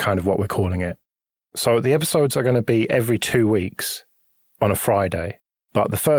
kind of what we're calling it. So the episodes are going to be every two weeks on a Friday, but the first